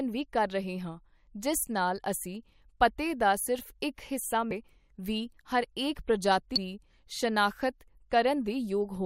ਵੀ ਕਰ ਰਹੇ ਹਾਂ, ਜਿਸ ਨਾਲ ਅਸੀਂ ਪਤੇ ਦਾ ਸਿਰਫ਼ ਇੱਕ ਹਿੱਸਾ ਵੀ ਹਰੇਕ ਪ੍ਰਜਾਤੀ ਦੀ ਸ਼ਨਾਖ਼ਤ ਕਰਨ ਦੇ ਯੋਗ